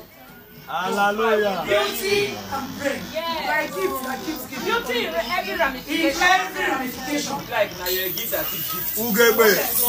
Hallelujah. Beauty and brain. By gifts and gifts Beauty in every ramification. Like now your gifts are gifts. Who gave me?